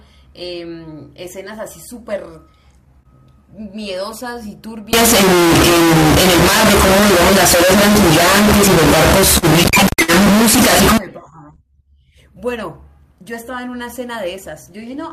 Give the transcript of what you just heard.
em, escenas así súper miedosas y turbias en, en, en el mar, de cómo, digamos, las olas eran gigantes y los barcos subían, tenían música así como de... Bueno, yo estaba en una cena de esas. Yo dije, no,